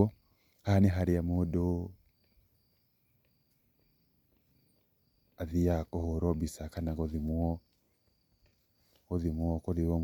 haha nĩ harĩa mũndũ athiaga kũhũrwo mbica kana gũthimwo gũthimwo